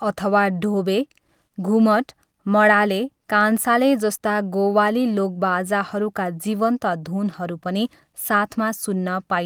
अथवा डोबे, घुमट, मडाले, कान्साले जस्ता गोवाली लोकबाजाहरूका जीवन्त धुनहरू पनि साथमा सुन्न